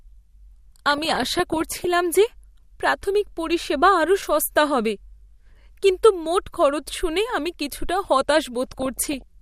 আমি আশা করছিলাম যে প্রাথমিক পরিষেবা আরও সস্তা হবে, কিন্তু মোট খরচ শুনে আমি কিছুটা হতাশ বোধ করছি।